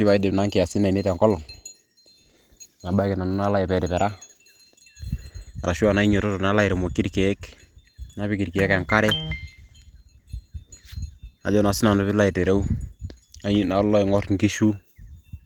paidip nanu inkiasin ainei tenkolong nabaiki nanu nalo aiperipera arashu enainyiototo nalo airemoki irkeek napik irkeek enkare ajo naa siinanu piilo aitereu nalo aing'orr nkishu narem